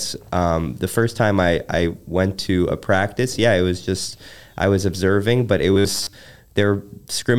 Um, the first time I, I went to a practice, yeah, it was just I was observing, but it was they're